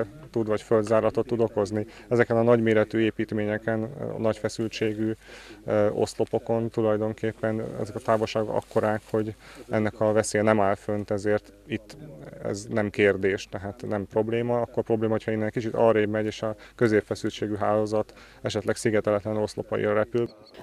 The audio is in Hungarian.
tud vagy földzáratot tud okozni. Ezeken a nagyméretű építményeken, a nagy feszültségű oszlopokon tulajdonképpen ezek a távolságok akkorák, hogy ennek a veszélye nem áll fönt, ezért itt ez nem kérdés, tehát nem probléma. Akkor probléma, hogyha innen kicsit arrébb megy, és a középfeszültségű hálózat esetleg szigeteletlen oszlopaira repül.